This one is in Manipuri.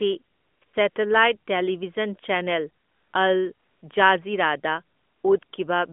ꯁꯦꯇꯂꯥꯏꯠ ꯇꯦꯂꯤꯚꯤꯖꯟ ꯆꯦꯅꯦꯜ ꯑꯜ ꯖꯥꯖꯤꯔꯥꯗ ꯎꯠꯈꯤꯕ